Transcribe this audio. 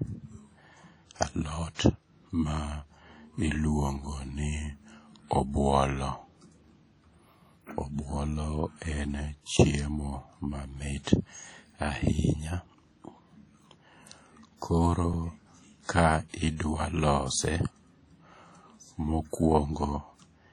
alot ma iluongoni obuolo. Obuolo en chiemo mamit ainya. Koro ka idwalose mokuongo